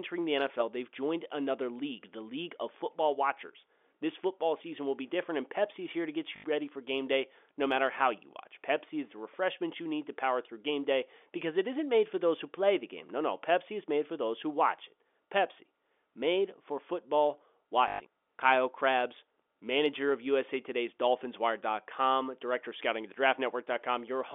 entering the NFL, they've joined another league, the League of Football Watchers. This football season will be different, and Pepsi's here to get you ready for game day no matter how you watch. Pepsi is the refreshment you need to power through game day because it isn't made for those who play the game. No, no, Pepsi is made for those who watch it. Pepsi, made for football watching. Kyle Crabbs, manager of USA Today's DolphinsWire.com, director of scouting at thedraftnetwork.com, your